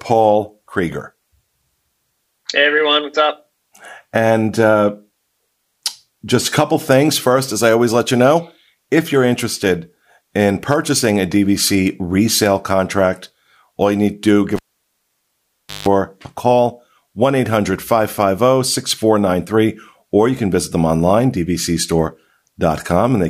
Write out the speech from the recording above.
Paul Krieger. Hey, everyone. What's up? And uh, just a couple things. First, as I always let you know, if you're interested in purchasing a DVC resale contract, all you need to do, give Store a call, 1-800-550-6493, or you can visit them online, dvcstore.com, and they